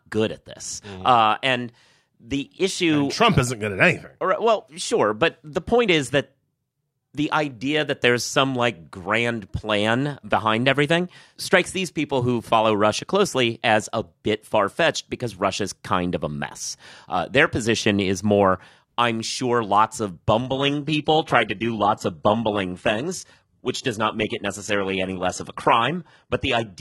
good at this. Mm. Uh, and the issue and Trump isn't good at anything. Or, well, sure, but the point is that the idea that there's some like grand plan behind everything strikes these people who follow Russia closely as a bit far fetched because Russia's kind of a mess. Uh, their position is more I'm sure lots of bumbling people tried to do lots of bumbling things, which does not make it necessarily any less of a crime. But the idea